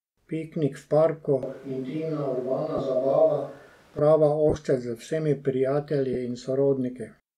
Piknik v parku, intimna urbana zabava, prava ohcet z vsemi prijatelji in sorodniki?